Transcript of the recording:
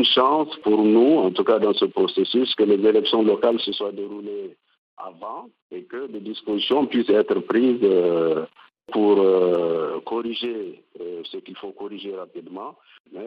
chance pour nous, en tout cas dans ce processus, que les élections locales se soient déroulées avant et que des dispositions puissent être prises. Euh, pour euh, corriger euh, ce qu'il faut corriger rapidement, mais